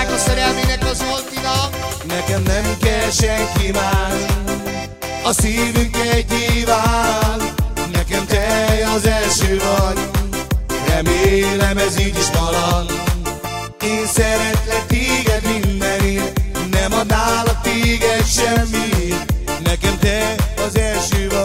nekem nem kell senki más A szívünk egy vál Nekem te az első vagy Remélem ez így is marad Én szeretlek téged mindenért Nem adnálak téged semmiért Nekem te az első